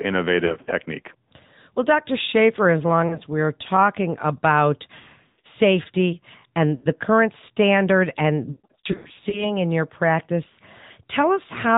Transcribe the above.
innovative technique. Well, Dr. Schaeffer, as long as we're talking about safety and the current standard and what you're seeing in your practice. Tell us how